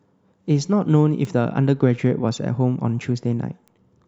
it's not known if the undergraduate was at home on Tuesday night